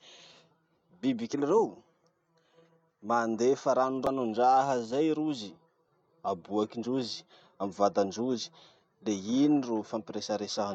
biby reo. Mandefa ranoranondraha zay rozy aboakindrozy amy vatandrozy. Le iny ro ifampiresaresahandrozy